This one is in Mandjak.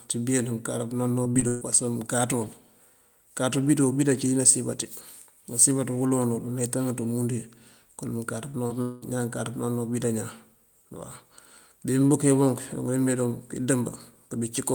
ţí bëyeenu mënkáaţ ubidoo pasëk mënkáaţ wël, mënkáaţ ubidoo ubida cí wí nasiyën baţí. Nasiyën baţí wulúun wul yetanúu ţí umundu wí kon mënkáaţ pënoonţëna ñaan káaţ pënoonţëna ubida ñaan waw. Bí mbúkee buŋ bime buŋ yuŋ dí meduŋ idëmb këbíi cíko